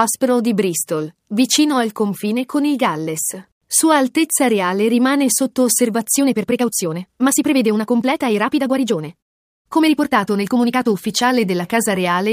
Hospital di Bristol, vicino al confine con il Galles. Sua Altezza Reale rimane sotto osservazione per precauzione, ma si prevede una completa e rapida guarigione. Come riportato nel comunicato ufficiale della Casa Reale